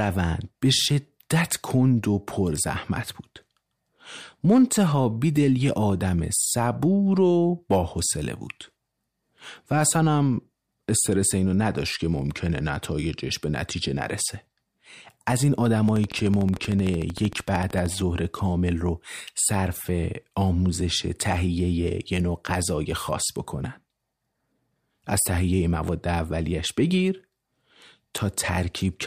روند به شدت کند و پر زحمت بود منتها بیدل یه آدم صبور و با حوصله بود و اصلا هم استرس اینو نداشت که ممکنه نتایجش به نتیجه نرسه از این آدمایی که ممکنه یک بعد از ظهر کامل رو صرف آموزش تهیه یه نوع غذای خاص بکنن از تهیه مواد اولیش بگیر تا ترکیب